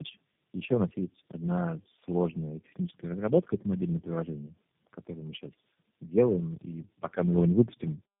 Еще у нас есть одна сложная техническая разработка, это мобильное приложение, которое мы сейчас делаем, и пока мы его не выпустим...